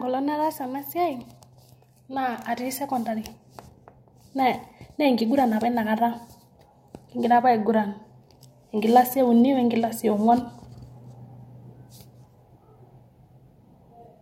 enkolong nataasa enasiai naa atii sekondari na enkiguran apa inakata, kingira apa aiguran enkilasi euni we ne onguan.